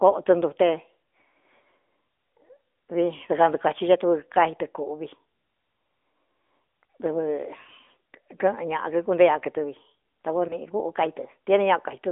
koꞌtɨntute vi da kaꞌndukacɨ ú ñá tuvɨ ká i tɨ kūꞌvi dɨvɨ kɨꞌɨn ñaꞌa kɨkuntée a kɨtɨ vi ta kóo niꞌī kúꞌu kaí tɨ tiéni ñá ka itɨ́